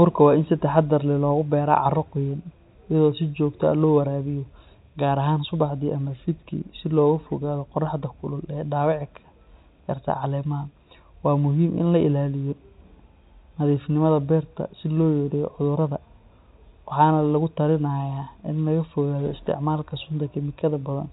Abuurka waa in si taxadar leh loogu beeraa carro qoyan, iyadoo si joogto ah loo waraabiyo, gaar ahaan subaxdii ama fiidkii si looga fogaado qorraxda kulul ee dhaawici karta caleemaha. Waa muhiim in la ilaaliyo nadiifnimada beerta si loo yareeyo cudurrada, waxaana lagu talinayaa in la fogaado isticmaalka sunta kiimikada badan